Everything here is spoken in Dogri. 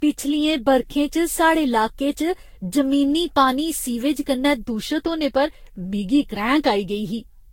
पिछलियें बरखें च साढ़े लाके च जमीनी पानी सीवेज कन्नै दूशत होने पर मिगी क्रैंह्क आई गेई ही।